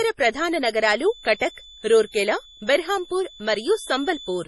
ప్రధాన నగరాలు కటక్, రూర్కెలా, బెర్హంపూర్, మరియు సంబల్పూర్.